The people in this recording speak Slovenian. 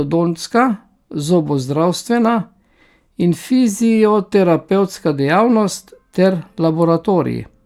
ortodontska, zobozdravstvena in fizioterapevtska dejavnost ter laboratorij.